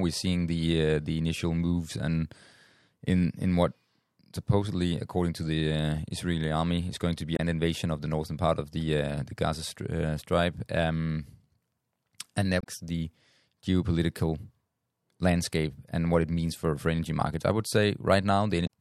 we're seeing the uh, the initial moves and in in what supposedly, according to the uh, Israeli army, is going to be land invasion of the northern part of the uh, the Gaza stri uh, Strip. Um, and that the geopolitical landscape and what it means for, for energy markets. I would say right now the energy